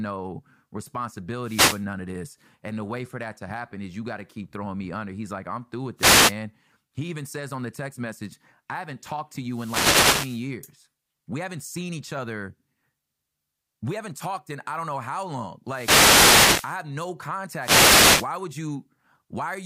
no responsibility for none of this. And the way for that to happen is you got to keep throwing me under. He's like, I'm through with this, man. He even says on the text message, I haven't talked to you in like 15 years. We haven't seen each other. We haven't talked in I don't know how long. Like, I have no contact with you. Why would you, why are you